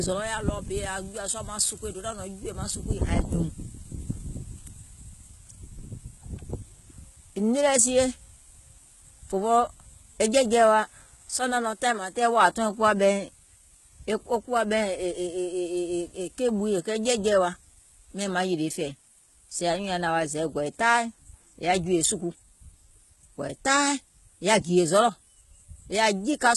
zɔlɔ̀ yaȧ ɗɔɔ bi è yaȧ jùȧ sùȧ maŋ sùkuù, è donȧŋ nɔ̀ɔ̀ŋ jùùyè maŋ sùkuù e hȧì dùùm, nìì lɛ sie, fòfoo e jɛɛ̀jɛɛ̀ wa, sɔɔ̀ nȧaŋ nɔŋ taìŋ mȧȧŋ tɛɛ̀ wȧȧ tɔùŋ kuwȧ ɓɛìŋ è keì ɓuuyè, kɛɛ e jɛɛ̀jɛɛ̀ wa miȧŋ maŋ yìlè fɛ̀ɛ̀, sèè nyùùŋ nyaŋ naŋ wa zɛì, gɔ̀ɛ̀ɛ̀ taai è yaȧ jùùyè sùkuù, gɔ̀ɛ̀ɛ̀ taai è yaȧ gììyè zɔlɔ̀, è yaȧ jìkȧ